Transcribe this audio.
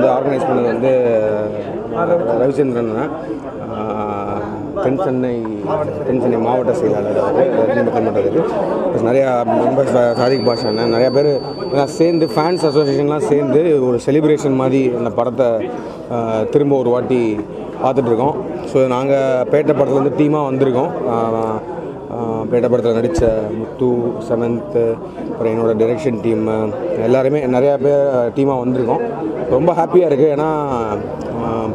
வந்து ஆர்கனைஸ் பண்ணது வந்து ரவிச்சந்திரன் தென்சென்னை தென்சென்னை மாவட்ட செயலாளர் நியமிக்கம் பண்ணுறதுக்கு நிறையா மெம்பர்ஸ் சாதிக் பாஷா நிறையா பேர் சேர்ந்து ஃபேன்ஸ் அசோசியேஷன்லாம் சேர்ந்து ஒரு செலிப்ரேஷன் மாதிரி அந்த படத்தை திரும்ப ஒரு வாட்டி பார்த்துட்ருக்கோம் ஸோ நாங்கள் பேட்டை படத்தில் வந்து டீமாக வந்திருக்கோம் பேட்ட படத்தில் நடித்த முத்து சனந்த் அப்புறம் என்னோடய டைரெக்ஷன் டீம் எல்லாருமே நிறையா பேர் டீமாக வந்திருக்கோம் ரொம்ப ஹாப்பியாக இருக்குது ஏன்னா